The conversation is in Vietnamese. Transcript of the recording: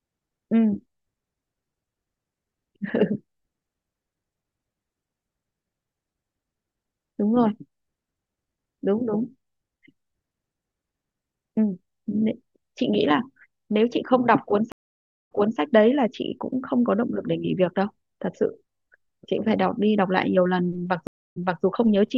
ừ đúng rồi đúng đúng ừ Nế- chị nghĩ là nếu chị không đọc cuốn sách đấy là chị cũng không có động lực để nghỉ việc đâu thật sự chị cũng phải đọc đi đọc lại nhiều lần mặc dù không nhớ chi